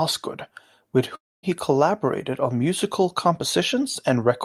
Osgood, with whom he collaborated on musical compositions and